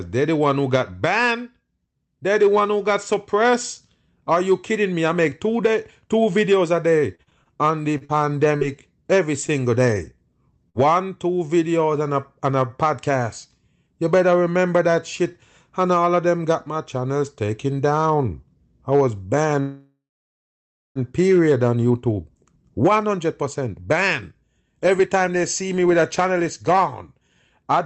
They're the one who got banned they're the one who got suppressed. Are you kidding me? I make two day, two videos a day on the pandemic every single day. One, two videos and a and a podcast. You better remember that shit. And all of them got my channels taken down. I was banned, period, on YouTube. 100% banned. Every time they see me with a channel, it's gone. I